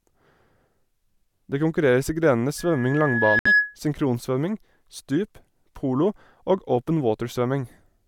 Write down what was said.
Det konkurreres i grenene svømming langbane, synkronsvømming, stup, polo og open water-svømming.